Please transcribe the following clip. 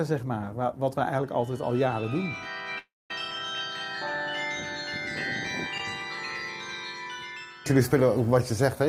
zeg maar. Wat we eigenlijk altijd al jaren doen. Jullie spelen wat je zegt, hè?